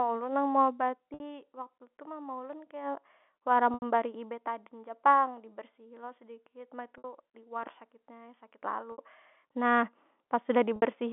ulun nang meobati. Waktu tu, mama ulun kaya wara membarii betadin ja pang, dibersihi lo sedikit. Uma tu liwar sakitnya ai, sakit lalu. Nah, pas sudah dibersihi